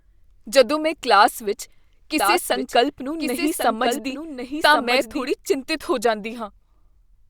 ਜਦੋਂ ਮੈਂ ਕਲਾਸ ਵਿੱਚ ਕਿਸੇ ਸੰਕਲਪ ਨੂੰ ਨਹੀਂ ਸਮਝਦੀ ਤਾਂ ਮੈਂ ਥੋੜ੍ਹੀ ਚਿੰਤਤ ਹੋ ਜਾਂਦੀ ਹਾਂ।